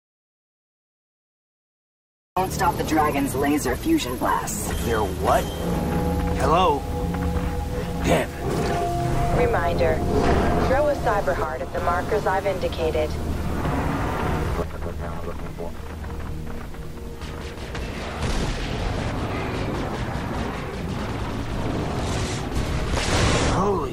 won't stop the dragon's laser fusion blasts. They're what? Hello? Damn. Reminder, throw a cyber heart at the markers I've indicated. Holy